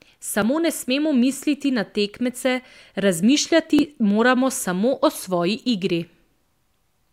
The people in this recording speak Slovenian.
Samo ne smemo misliti na tekmece, razmišljati moramo samo o svoji igri.